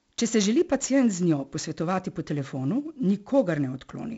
Če se želi pacient z njo posvetovati po telefonu, nikogar ne odkloni.